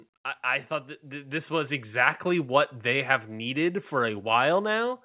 I, I thought that th- this was exactly what they have needed for a while now.